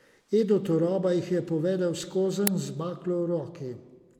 Edo Turoba jih je povedel skozenj z baklo v roki.